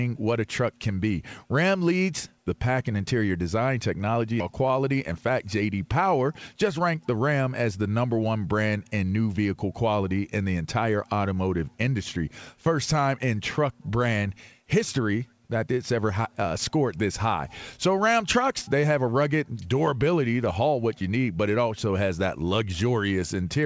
what a truck can be. Ram leads the pack and interior design, technology, quality. In fact, JD Power just ranked the Ram as the number one brand in new vehicle quality in the entire automotive industry. First time in truck brand history that it's ever uh, scored this high. So Ram trucks, they have a rugged durability to haul what you need, but it also has that luxurious interior